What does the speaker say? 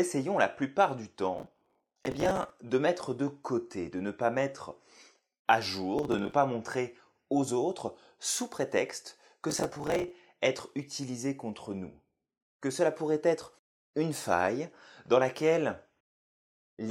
essayons la plupart du temps, eh bien, de mettre de côté, de ne pas mettre à jour, de ne pas montrer aux autres sous prétexte que ça pourrait être utilisé contre nous, que cela pourrait être une faille dans laquelle